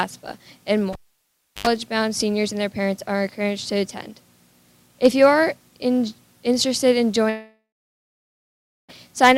FAFSA, and college-bound seniors and their parents are encouraged to attend. If you are in interested in joining sign